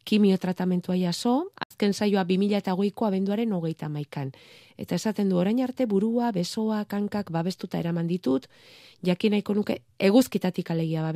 kimio tratamentua jaso, azken saioa 2000 eta goikoa benduaren hogeita maikan. Eta esaten du orain arte burua, besoa, kankak, babestuta eraman ditut, jakina ikonuke, eguzkitatik alegia